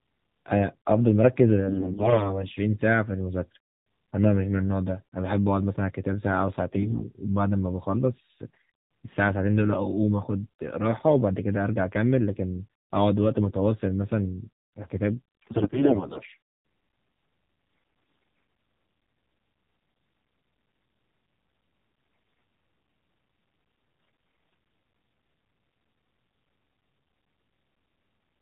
أ- افضل مركز ال 24 ساعه في المذاكره انا مش من النوع ده انا بحب اقعد مثلا على الكتاب ساعه او ساعتين وبعد ما بخلص الساعة ساعتين دول أقوم أخد راحة وبعد كده أرجع أكمل لكن أقعد وقت متواصل مثلا على كتاب فترة طويلة ما أقدرش